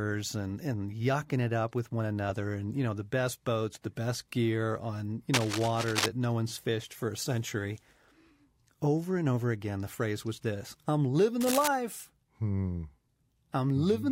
and, and yucking it up with one another and, you know, the best boats, the best gear on, you know, water that no one's fished for a century. Over and over again, the phrase was this I'm living the life. Hmm. I'm living